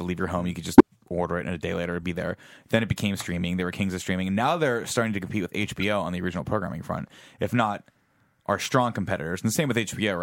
to leave your home; you could just order it, and a day later it'd be there. Then it became streaming. They were kings of streaming, and now they're starting to compete with HBO on the original programming front, if not are strong competitors. And the same with HBO,